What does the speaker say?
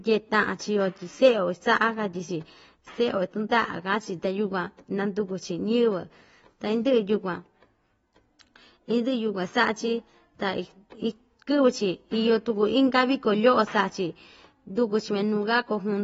taꞌan chii‑yo tyi seꞌe‑yo isaꞌa katyi‑chi seꞌe‑yo tɨndaꞌa kaꞌa‑chi ta yukuan nanduku‑chi ñiyɨvɨ ta indɨꞌɨ yukuan indɨꞌɨ yukuan saꞌa‑chi ta iig ikɨꞌvɨ‑chi iyo tuku inka viko lyoꞌo saꞌa‑chi nduku‑chi minuu‑ka kojuntu